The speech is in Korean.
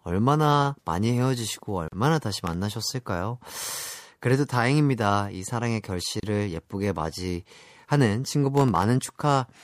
얼마나 많이 헤어지시고 얼마나 다시 만나셨을까요? 그래도 다행입니다. 이 사랑의 결실을 예쁘게 맞이하는 친구분 많은 축하해